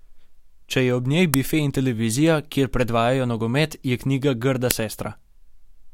Če je ob njej bife in televizija, kjer predvajajo nogomet, je knjiga grda sestra.